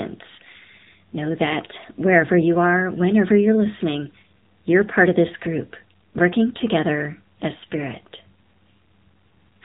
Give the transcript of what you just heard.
Know that wherever you are, whenever you're listening, you're part of this group, working together as spirit.